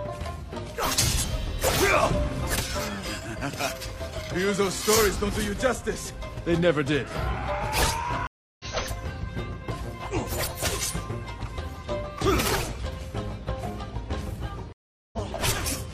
Ryuzo's stories don't do you justice. They never did.